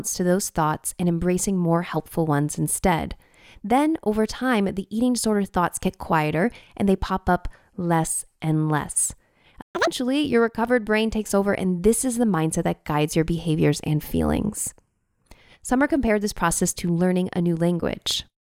to those thoughts and embracing more helpful ones instead. Then, over time, the eating disorder thoughts get quieter and they pop up less and less. Eventually, your recovered brain takes over, and this is the mindset that guides your behaviors and feelings. Summer compared this process to learning a new language.